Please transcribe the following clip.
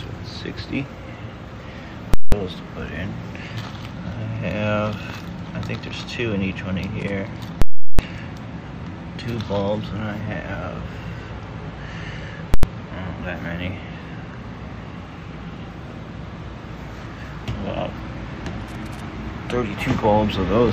one's 60 those to put in. I have, I think there's two in each one of here. Two bulbs and I have, that many. About 32 bulbs of those